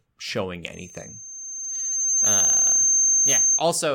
showing anything. Uh, yeah. Also,